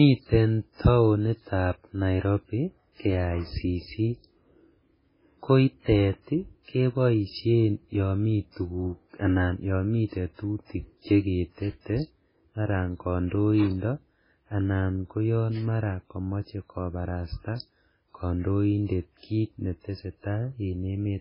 Miten taonitab Nairobi KICC koitet keboisien yon mituguk anan yon mitetutik cheketete maran kondoindo anan koyon maran komoche kobarasta kondoindet kit netesetaa en